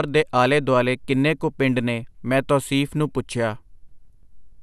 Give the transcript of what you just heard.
ਦੇ ਆਲੇ ਦੁਆਲੇ ਕਿੰਨੇ ਕੁ ਪਿੰਡ ਨੇ? ਮੈਂ ਤੌਸੀਫ਼ ਨੂੰ ਪੁੱਛਿਆ.